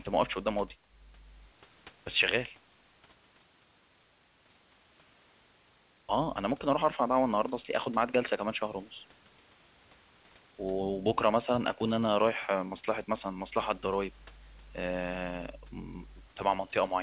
انت ما وقفتش قدام قاضي بس شغال اه انا ممكن اروح ارفع دعوه النهارده اصلي اخد ميعاد جلسه كمان شهر ونص وبكره مثلا اكون انا رايح مصلحه مثلا مصلحه ضرائب آه، م- تبع منطقه معينه